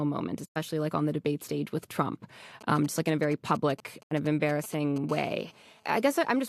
moment, especially like on the debate stage with Trump, um, just like in a very public, kind of embarrassing way. I guess I'm just